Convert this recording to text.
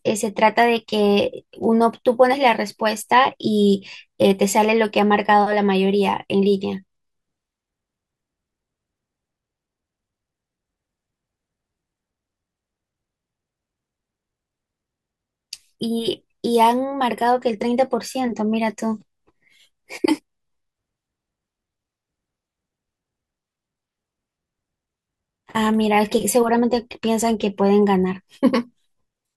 eh, se trata de que uno, tú pones la respuesta y eh, te sale lo que ha marcado la mayoría en línea. Y, y han marcado que el treinta por ciento. mira tú. Ah, mira, es que seguramente piensan que pueden ganar.